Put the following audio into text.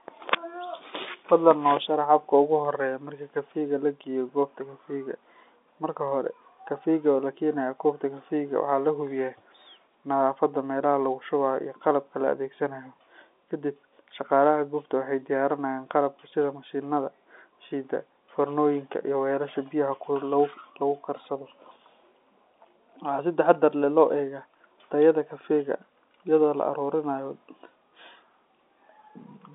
Fadlan noo sharax habka ugu horreeya marka kafeyga la geeyo goobta kafeyga. Marka hore, kafeyga oo la keenayo goobta kafeyga waxaa la hubiyaa nadaafadda meelaha lagu shubayo iyo qalabka la adeegsanayo. Kaddib, shaqaalaha goobta waxay diyaariyaan qalabka sida mashiinnada shiida, foornooyinka, iyo weelasha biyaha kulul lagu karsado. Waxaa si taxaddar leh loo eegaa tayada kafeyga, iyadoo la ururinayo